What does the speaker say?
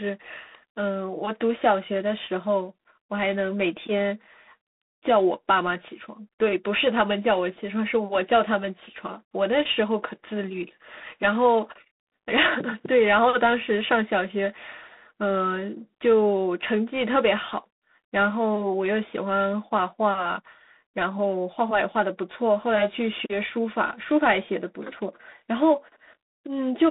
是，嗯、我读小学的时候，我还能每天叫我爸妈起床。对，不是他们叫我起床，是我叫他们起床。我那时候可自律了，然后，然后对，然后当时上小学。嗯、就成绩特别好，然后我又喜欢画画，然后画画也画的不错，后来去学书法，书法也写的不错，然后嗯，就